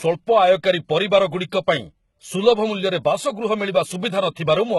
ସ୍ୱଳ୍ପ ଆୟକାରୀ ପରିବାରଗୁଡ଼ିକ ପାଇଁ ସୁଲଭ ମୂଲ୍ୟରେ ବାସଗୃହ ମିଳିବା ସୁବିଧା ନଥିବାରୁ ମୁଁ